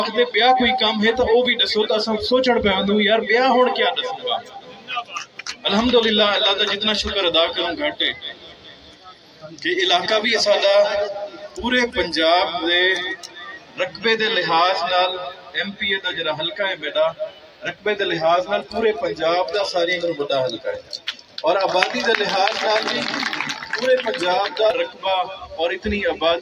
वक्त ते कोई कम है तो ओ भी दसो ता तो सब सोचण पेंदू यार ब्या होण क्या दसूंगा अल्हम्दुलिल्लाह अल्लाह दा जितना शुक्र अदा करूं घाटे कि इलाका भी असादा पूरे पंजाब के रकबे के लिहाज न एम पी ए का जरा ਹਲਕਾ है बेटा रकबे के लिहाज न पूरे पंजाब का ਸਾਰਿਆਂ को बड़ा ਹਲਕਾ है और आबादी के लिहाज न भी पूरे पंजाब का रकबा और इतनी आबादी